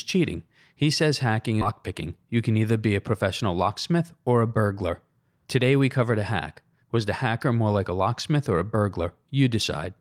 cheating. He says hacking is lockpicking. You can either be a professional locksmith or a burglar. Today we covered a hack. Was the hacker more like a locksmith or a burglar? You decide.